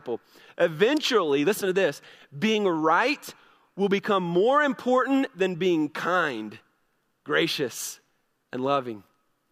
Eventually, listen to this, being right will become more important than being kind gracious, and loving.